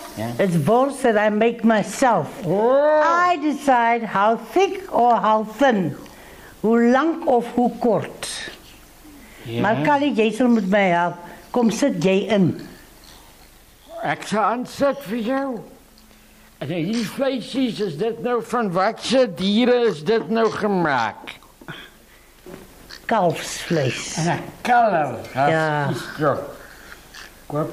yeah. it's wors that I make myself. Oh. I decide how thick or how thin. Hoe lang of hoe kort. Yeah. Maar Kali, jij moet mij helpen. Kom, zit jij in. Ik aan aanzetten voor jou. En die vleesjes, is dit nou van ze dieren is dit nou gemaakt? Kalfsvlees. En een kalf. Nou, ja. Korpel